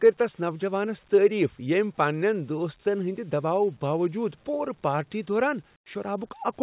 کٔرۍ تس نوجوانس تعریف ییٚمۍ پننین دوستن ہنٛدِ دباوٕ باوجود پوٗرٕ پارٹی دوران شرابک اکوے